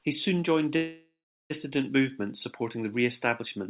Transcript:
He soon joined dissident movement, supporting the re-establishment